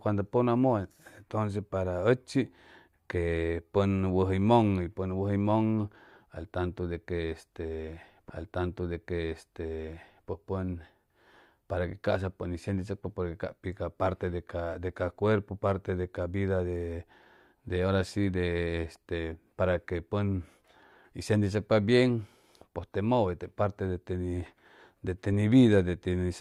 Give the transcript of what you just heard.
cuando pʉn wa mʉwa entonces para ʉchi que pʉn wʉjʉ hʉy mʉŋʉ y pʉn wʉjʉ hʉy mʉŋʉ al tantu de que este e pʉj pʉn para que ca'sa pʉn hʉy sentichʉcpa porque cap pi ca parte de ca de ca cuerpu parte de ca vida de deora shi de este para que pʉn hʉy sentichʉcpa bien pʉj te mʉwe tep parte de te te ni vida te ni